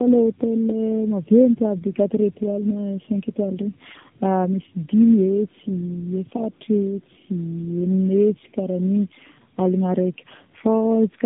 ka le hôtel maventy quatre étoiles, na cinq étoiles regny misy dimy hetsy, eftra hetsy, enign-hetsy karaha igny aligna araiky fô izy